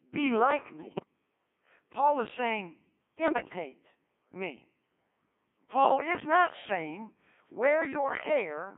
be like me. Paul is saying, imitate me. Paul is not saying, wear your hair